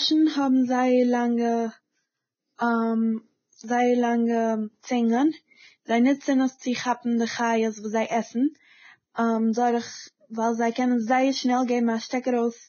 האבן זייער לאנגע זייער לאנגע צונגען, זיי נוצן עס צו כאפן די חיות וואס זיי עסן דורך, ווייל זיי קענען זייער שנעל געבן א שטעק ארויס